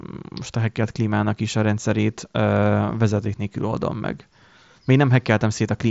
most a hekkelt klímának is a rendszerét ö, vezeték nélkül oldom meg. Még nem hekkeltem szét a